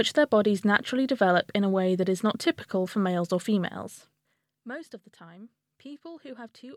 which their bodies naturally develop in a way that is not typical for males or females. Most of the time, people who have two